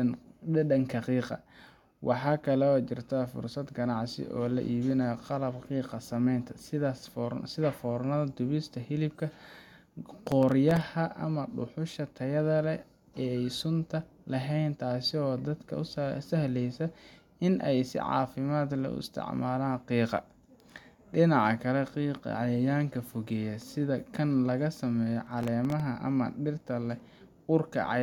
dhadhanka qiiqa. Waxaa kale oo jirta fursad ganacsi oo ah iibinta qalabka qiiqa sameeya, sida foornada dubista hilibka , qoryaha ama dhuxusha tayada leh ee aan sunta lahayn, taasoo dadka u sahlaysa in ay si caafimaad leh u isticmaalaan qiiqa. Dhinaca kale, qiiqa cayayaanka fogeeya sida kan laga sameeyo caleemaha ama dhirta leh urka